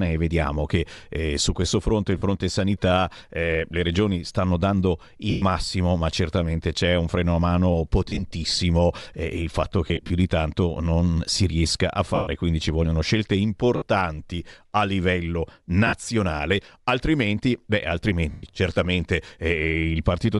e vediamo che eh, su questo fronte, il fronte sanità, eh, le regioni stanno dando il massimo, ma certamente c'è un freno a mano potentissimo eh, e eh, il fatto che più di tanto non si riesca a fare, quindi ci vogliono scelte importanti a livello nazionale, altrimenti, beh, altrimenti certamente eh, il Partito